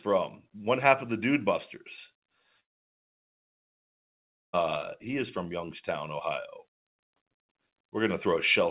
from. One half of the Dude Busters. uh, he is from Youngstown, Ohio. We're gonna throw a shell